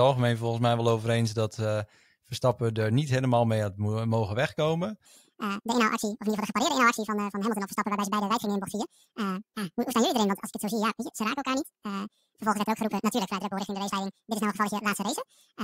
algemeen volgens mij wel over eens dat eh, Verstappen er niet helemaal mee had mogen wegkomen. Eh, de inhaalactie, of in ieder geval de gepareerde inhaalactie van, van Hamilton op Verstappen, waarbij ze beide wijd gingen in bocht 4. ja, hoe, hoe, staan jullie erin? Want als ik het zo zie, ja, weet je, ze raken elkaar niet. vervolgens werd er ook geroepen, natuurlijk vanuit Red Bull richting de raceleiding, dit is nou een gevalletje laatste racen. Eh,